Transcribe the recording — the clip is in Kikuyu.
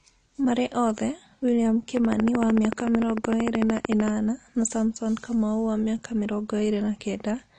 Marĩ othe; William Kĩmani wa mĩaka mĩrongo ĩrĩ na ĩnana na Samson Kamau wa mĩaka mĩrongo ĩrĩ na kenda,